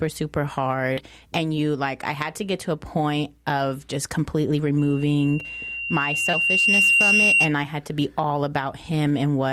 super hard. And you, like, I had to get to a point of just completely removing my selfishness from it. And I had to be all about him and what